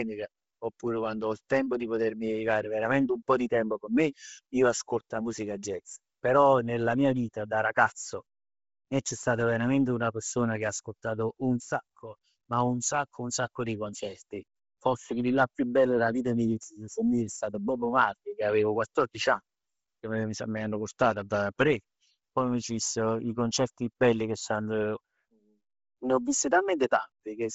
dummenec, oppure quando ho il tempo di potermi dedicare veramente un pò di tempo p' me io ascolto 'a musica jazz, però nella mia vita da ragazzo, ij agg stat veramente una persona che ha ascoltato un sacco, ma un sacco, un sacco di concerti, forse chellillà chiù bell dà vita mij è stato Bob Marley che avevo quattordici anni, che mi hanno portato a verè. Poj m'aggio vist i concerti belli che so andato, ne ho visti talmente tanti che